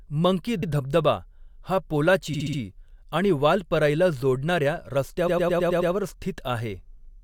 Monkey धबधबा हा पोलाची आणि वालपराईला जोडणाऱ्या रस्त्यावर स्थित आहे.